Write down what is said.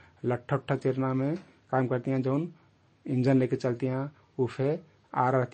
लठ्ठा उठ्ठा चिर्नामे काम करतियाँ जउन ईन्जन लैके चल्तियाँ उ फे आरा रहतियाँ